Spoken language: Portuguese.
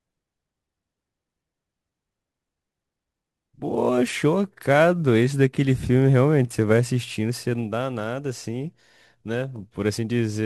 Pô, chocado. Esse daquele filme realmente, você vai assistindo, você não dá nada assim, né? Por assim dizer.